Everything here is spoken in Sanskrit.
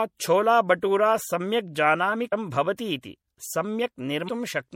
छोला बटूरा सम्यक् जानामि कथं भवति इति, सम्यक् निर्मातुं